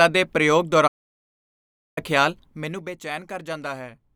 ਦੇ ਪ੍ਰਯੋਗ ਦੌਰਾਨ ਖਿਆਲ ਮੈਨੂੰ ਬੇਚੈਨ ਕਰ ਜਾਂਦਾ ਹੈ।